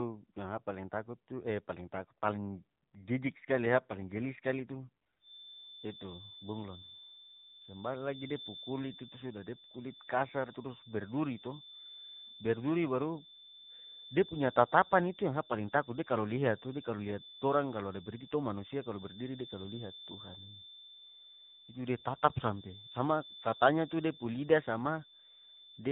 yang sa paling takut tu paling takut- paling jijik skali sa paling geli skali tu, itu bunglon. Kembar lagi de pu kulit itu sudah, de pu kulit kasar trus berduri to? Berduri baru, de punya tatapan itu yang sa paling takut. De kalo lihat tu de kalo lihat- torang kalo ada berdiri, tong manusia kalo berdiri de kalo lihat, tuhan! Itu de tatap sampe. Sama katanya tu, de pu lidah sama de